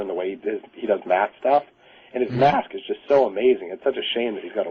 in the way he does, he does mask stuff. And his mask is just so amazing. It's such a shame that he's going to